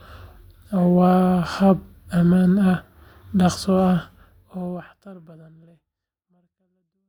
Waa hab ammaan ah, dhaqso ah, oo wax tar badan leh marka la